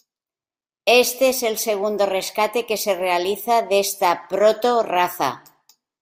Este es el segundo rescate que se realiza de esta proto-raza.